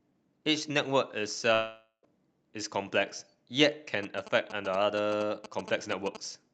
each network itself is complex yet can affect and other complex networks